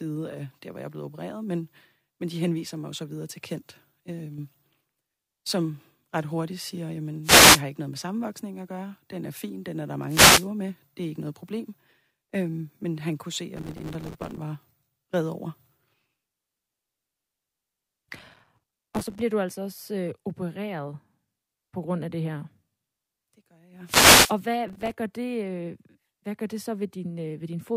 side af der, hvor jeg er blevet opereret, men, men de henviser mig jo så videre til Kent, øh, som ret hurtigt siger, jamen, det har ikke noget med sammenvoksning at gøre. Den er fin, den er der mange, der lever med. Det er ikke noget problem. Øhm, men han kunne se, at mit indre ledbånd var reddet over. Og så bliver du altså også øh, opereret på grund af det her. Det gør jeg, ja. Og hvad, hvad, gør, det, øh, hvad gør det så ved din, øh, ved din fod